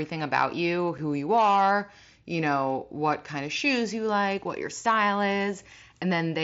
everything about you, who you are, you know, what kind of shoes you like, what your style is. And then